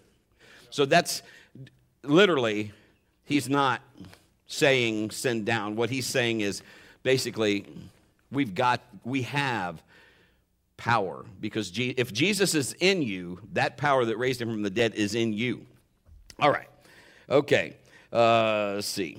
So that's literally, He's not saying send down. What He's saying is basically, we've got, we have power because if Jesus is in you, that power that raised Him from the dead is in you. All right. Okay, uh, let's see.